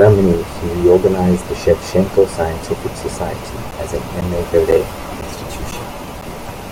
Germany, he reorganized the Shevchenko Scientific Society as an émigré institution.